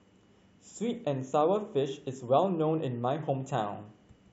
sweet and sour fish is well known in my hometown